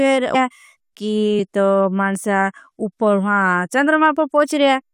स्वेर दिया की तो मानसा उपर वहाँ चंदर्मा पर पोच। रहा है